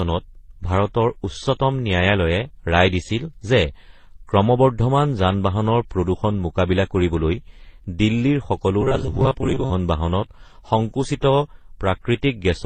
চনত ভাৰতৰ উচ্চতম ন্যায়ালয়ে ৰায় দিছিল যে ক্ৰমবৰ্ধমান যান-বাহনৰ প্ৰদূষণ মোকাবিলা কৰিবলৈ দিল্লীৰ সকলো ৰাজহুৱা পৰিবহণ বাহনত সংকোচিত প্ৰাকৃতিক গেছৰ